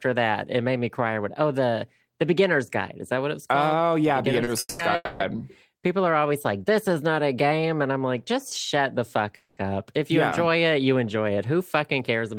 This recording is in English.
that, it made me cry. Or what? Oh, the the beginner's guide. Is that what it was called? Oh yeah, beginner's, beginner's guide. guide. People are always like, "This is not a game," and I'm like, "Just shut the fuck up. If you yeah. enjoy it, you enjoy it. Who fucking cares